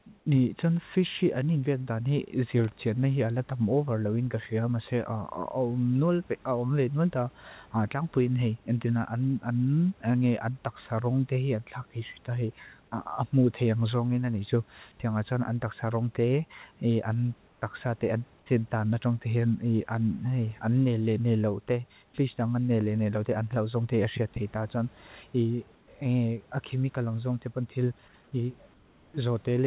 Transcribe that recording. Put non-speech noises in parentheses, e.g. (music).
Ni txan fisi anin venda ni zir tse nehi alatam ovar lawin kaxia masé. (hesitation) Aumle nuenda tlampuin hei. Entuna an ange an taxa rongte hei atla kixu ta hei. Ap mu teang zongin an i txu. Tia nga txan an taxa rongte hei. An taxa te at tse nda na txongte hei. (hesitation) nele ne lau te. Fis dang an nele ne lau te. An lau zongte asiat hei ta txan. (hesitation) I akhimika lang zong te pon til. I zote le